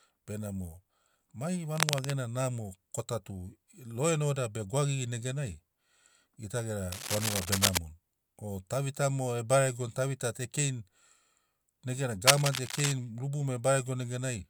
benamo mai vanuga gena namo kota tu lo en oda be baregoni neganai gita gera vanuga benamoni o tavita mogo e baregoni tavita tu e keini neganai gavani e keini rubu e baregoni neganai